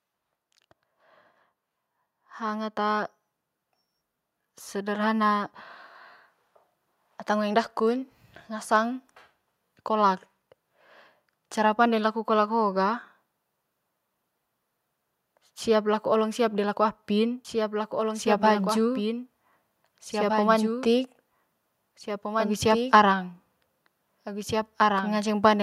Hang ata sederhana ata ngoeng dakun ngasang kolak cara panden laku kolak hoo ga siap di laku olong siap di laku apin siap haju siap pemantik agu siap arang kut ngance pande